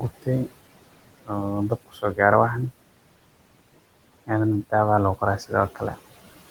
gubtay oo dhaawac soo gaaray, isaga-na dawo ayaa loo qoraa. Sidaas darteed,